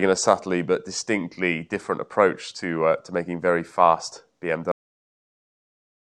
a subtly but distinctly different approach to, uh, to making very fast BMWs.